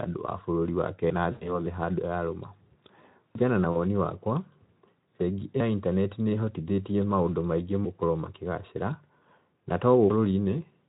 andũ a bũrũri wa Kenya na yothe handũ ya rũma, kũringana na woni wakwa, bengi ya intaneti nĩ ĩhotithĩtie maũndũ maingĩ makĩgacĩra, na to gũkũ bũrũri-inĩ